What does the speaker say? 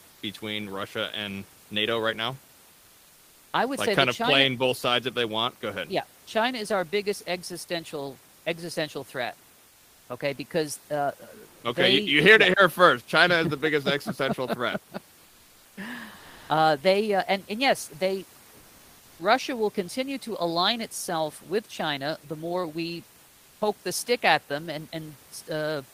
between Russia and NATO right now? I would like say kind of China, playing both sides if they want. Go ahead. Yeah, China is our biggest existential existential threat. Okay, because uh, uh okay, they, you, you heard it here first. China is the biggest existential threat. Uh, they uh, and and yes, they uh, Russia will continue to align itself with China the more we poke the stick at them and and uh,